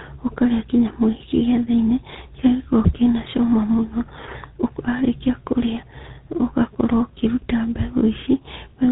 ũkarĩa kĩnyamũ gĩkĩ kĩa thĩinĩ kĩrĩa gĩkoragwo kĩna cama mũno. Warĩkia kũrĩa ũgakorwo ũkĩruta mbegũ ici, mbegũ